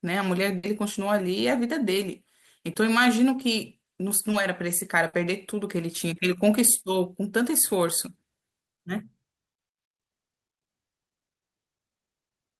né? A mulher dele continuou ali e a vida dele. Então, eu imagino que não, não era para esse cara perder tudo que ele tinha, que ele conquistou com tanto esforço, né?